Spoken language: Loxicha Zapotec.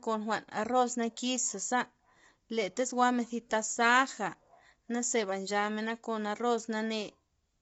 kon jwa'n arroz nakisza', le tiz jwa'men tasaja nezeba nchamen kon arroz nane'.